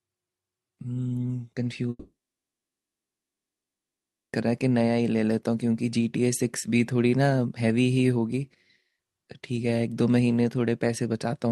confuse कर रहा है कि नया ही ले लेता हूँ क्योंकि जी टी ए सिक्स भी थोड़ी ना हैवी ही होगी ठीक है एक दो महीने थोड़े पैसे बचाता